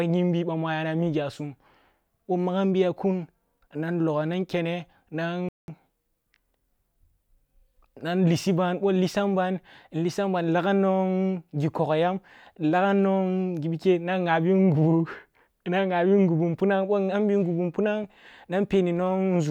yimbi ъahmu aya mi gyasum, boh nmagambiya kwu nan logoh nari kenne nan lissi ban bon’lissan ban nlissan ban, nan lag ghi koho yam, nlagham nwong gibike nan nghabi ngubu nan ngbabi ngubu npunang boh nghanbi ngubu npunan nan peni nwong nbur